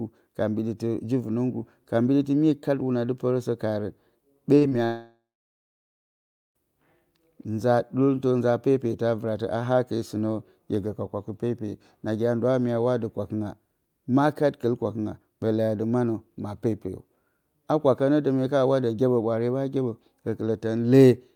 ka mbiɗi tɨ ji- vənəgu ka mbi dɨi tɨ mye kat hwuna dɨ pɨrəsə karə ɓe mye nza ɗoltə nza pepetə a vɨratə a hatɨ sɨnə hye gə ka kwakɨ pepeye nagi a ndwo ha nya wadə kwakɨnga ma kat kɨl kwakɨn ɓə leyə atɨ manə ma pepeayə a kwakɨ nə də mye ka wadən gyeɓə ɓwaare ɓə gyeɓə gəkələ tənle